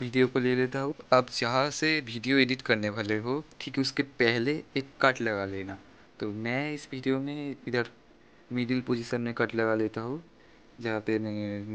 video को ले लेता हूँ आप जहाँ से वीडियो एडिट करने वाले हो ठीक उसके पहले एक कट लगा लेना तो मैं इस वीडियो में इधर मिडिल पोजीशन में कट लगा लेता हूँ जहाँ पे नहीं